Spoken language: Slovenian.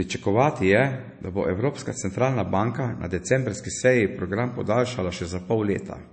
Pričakovati je, da bo Evropska centralna banka na decembrski seji program podaljšala še za pol leta.